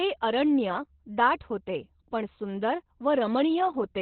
ते अरण्य दाट होते, पण सुंदर व रमणीय होते.